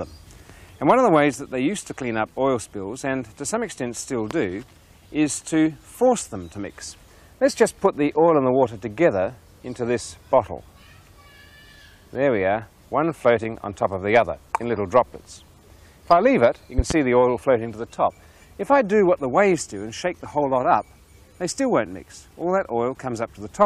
them. And one of the ways that they used to clean up oil spills, and to some extent still do, is to force them to mix. Let's just put the oil and the water together into this bottle. There we are, one floating on top of the other in little droplets. If I leave it, you can see the oil floating to the top. If I do what the waves do and shake the whole lot up, they still won't mix. All that oil comes up to the top